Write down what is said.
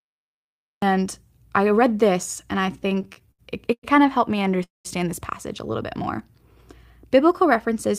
and I read this, and I think it, it kind of helped me understand this passage a little bit more. Biblical references